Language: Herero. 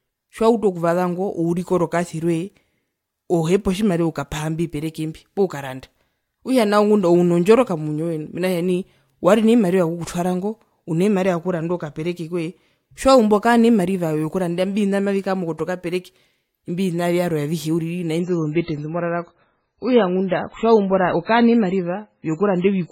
tjiwautu okuvaza ngo ourike orokaasi roye ohepa otjimariva okukapaha imbi ovipereke mbi poo kukaranda okutja nao ove uno ndjoroka momwinyo uno vimariva vyokuranda okapereke kwee tjiwazumbo okaa novimariva vyokuranda imbi ovina mbimavikara mokapereke imbio vina vyarwe avihe uriri naindo zombete kumorarakookutja ngunda tjiwazumbo okaa novimariva vyokuranda kuranda ovikurya